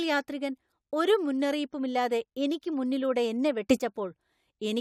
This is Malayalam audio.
യാത്രികൻ ഒരു മുന്നറിയിപ്പുമില്ലാതെ എനിക്ക് മുന്നിലൂടെ എന്നെ വെട്ടിച്ചപ്പോൾ